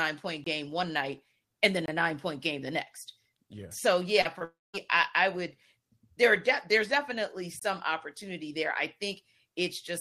point game one night and then a nine point game the next. Yeah. So yeah, for me, I, I would there de- there's definitely some opportunity there. I think it's just